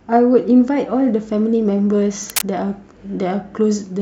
I would invite all the family members that are that are close the